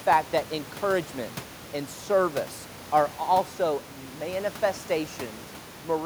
fact that encouragement and service are also manifestations,